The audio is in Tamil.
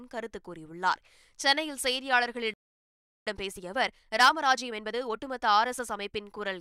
கருத்து கூறியுள்ளார் சென்னையில் செய்தியாளர்களிடம் பேசிய அவர் ராமராஜ்யம் என்பது ஒட்டுமொத்த ஆர் எஸ் எஸ் அமைப்பின் குரல்